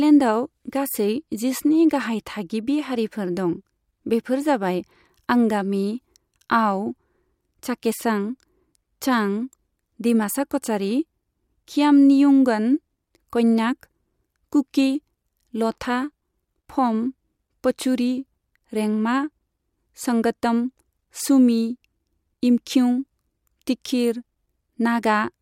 नागालेण्डआव गासै जिस्नि गाहाय थागिबि हारिफोर दं, बेफोर जाबाय आंगामि, आउ, चाखेसां, चां, दिमासा कछारि, खियामनियुंगन, क'न्याक, कुकि, ल'था, फ'म, पचुरि, रेंमा, संगतम, सुमि, इमखिउं, तिखिर नागा